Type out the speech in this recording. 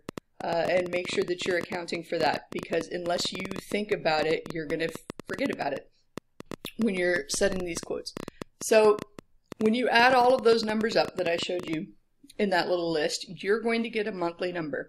uh, and make sure that you're accounting for that because unless you think about it, you're going to forget about it when you're setting these quotes. So when you add all of those numbers up that I showed you in that little list, you're going to get a monthly number.